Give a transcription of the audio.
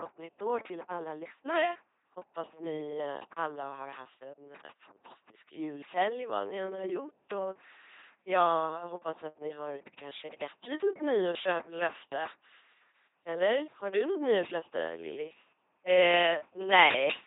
gott nytt år till alla lyssnare! Hoppas ni eh, alla har haft en eh, fantastisk julhelg, vad ni än har gjort. Och jag hoppas att ni har kanske ett litet nyårslöfte. Eller? Har du något nyårslöfte, Lilly? Eh, nej,